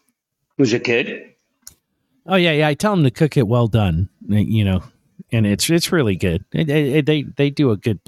Was it good? Oh yeah, yeah. I tell him to cook it well done. You know, and it's it's really good. Eh, they they do a good